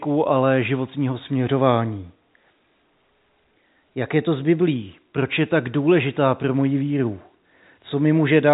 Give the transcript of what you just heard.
ale životního směřování. Jak je to s Biblí? Proč je tak důležitá pro moji víru? Co mi může dát